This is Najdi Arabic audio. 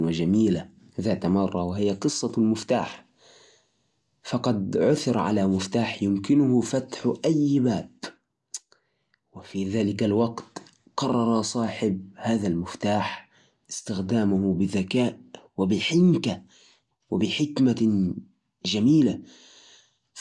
ذات مرة، عثر على مفتاح يمكنه فتح أي باب. قرر الشاب اللي لقاه أن يجرب حظه ويمشي في طرق المدينة القديمة. كل باب يفتح ويكشف له سر جديد، أو كنز مخفي من زمان. وفي آخر باب، لقا قدامه صندوق